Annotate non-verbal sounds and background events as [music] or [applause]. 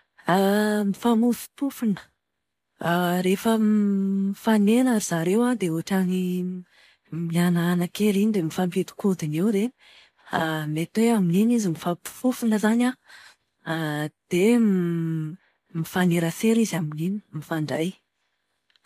[hesitation] mifamofompofona. [hesitation] Rehefa mifanena ry zareo an, dia ohatran'ny mihanahana kely iny dia mifampiodinkodina eo dia [hesitation] mety hoe amin'iny izy mifampifofona izany an, [hesitation] dia [hesitation] mifanerasera izy amin'ny. Mifandray.